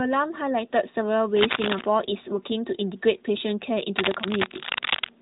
Lam highlighted several ways Singapore is working to integrate patient care into the community